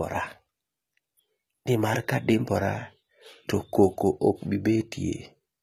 Nimar kadimbora to koko ok bi betie